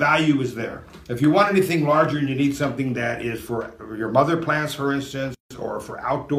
value is there. If you want anything larger and you need something that is for your mother plants, for instance, or for outdoor